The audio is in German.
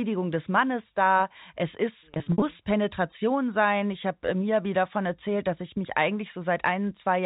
Befriedigung des Mannes da. Es ist, es muss Penetration sein. Ich habe äh, mir wieder davon erzählt, dass ich mich eigentlich so seit ein, zwei